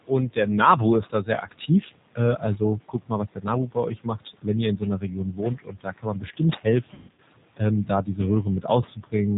Und der NABU ist da sehr aktiv. Äh, also guckt mal, was der NABU bei euch macht, wenn ihr in so einer Region wohnt. Und da kann man bestimmt helfen, ähm, da diese Röhren mit auszubringen